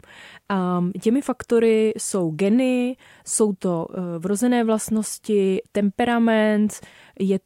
A těmi faktory jsou geny, jsou to eh, vrozené vlastnosti, temperament, je